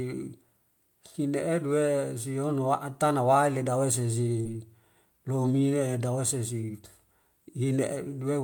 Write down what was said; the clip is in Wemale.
hinie duwe sihono wa atana wali dawese si lomie dawesesi hine duwe